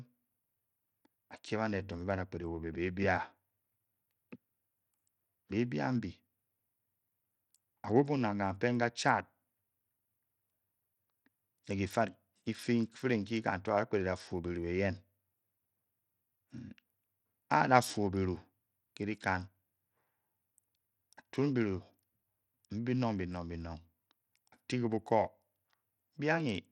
orger banel eter be bia bebia mbe a-who bun na ka pke Ar ga fu belu le lakan tun belu ebe nun be nun otileborkar mbe ayen